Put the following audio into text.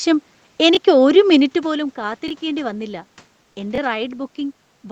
എനിക്ക് ഒരു മിനിറ്റ് പോലും കാത്തിരിക്കേണ്ടി വന്നില്ല. എന്‍റെ റൈഡ് ബുക്കിംഗ്